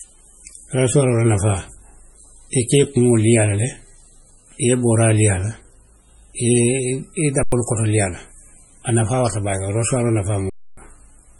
Raasuwaaroo la nafaa, i ka i kuŋo lii a la le. i ye i booraa lii a la. i ye i, i ye i daboolu koto lii a la. A nafaa warata baaker raasuwaaroo nafaa mu